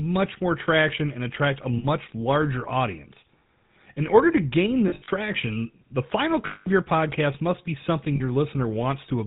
much more traction and attract a much larger audience. In order to gain this traction, the final cut of your podcast must be something your listener wants to